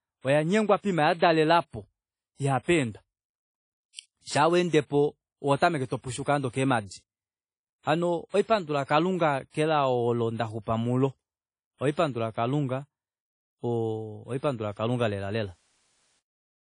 oyanyengwa poima yadalelapo iha peendwa shaa weendepo ohotameke topushuka nande okeemadi hano ohaipandula kelao olo ndaxupa mulo ohaipandula kalunga ohaipandula kalunga lela lela